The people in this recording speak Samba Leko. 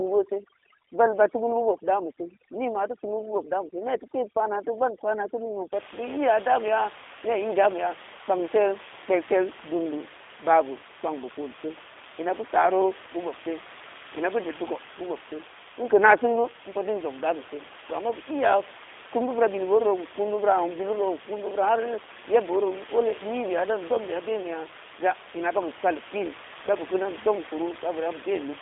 wose val vad teu kunu beu bob damese ni ma teu sunu beu bob damese ne teu keen pana teu vanpana teu ni man pat beu iya dameya ne iyi dameya kpangse kpengselse dunbe ɓabu kpangbe koon se ina beu saro beu bobs eina beu ded deu kou beu bobse in keu na sen geu in fatin zong da mese tooh ama beu iya kun beu bura bil booruro keu kun meu burao ng bilu ni keu kunmeu bura har yeb booruro geu koole meu ibiya dan dombeya ben beya jan in aba keu kali pin ba beu kin dandom keu kuri ba beu ran bein de